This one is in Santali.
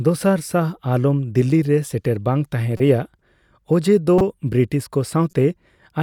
ᱫᱚᱥᱟᱨ ᱥᱟᱦᱚ ᱟᱞᱚᱢ ᱫᱤᱞᱞᱤ ᱨᱮ ᱥᱮᱴᱮᱨ ᱵᱟᱝ ᱛᱟᱸᱦᱮ ᱨᱮᱭᱟᱜ ᱚᱡᱮ ᱫᱚ ᱵᱤᱨᱤᱴᱤᱥ ᱠᱚ ᱥᱟᱸᱣᱛᱮ